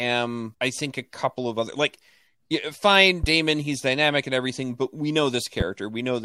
am, I think, a couple of other like fine, Daemon, he's dynamic and everything, but we know this character, we know